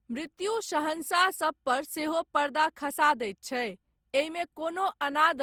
मृत्यु शहंशाहसभ पर सेहो पर्दा खसा दैत छै, एहिमे कोनो अनादर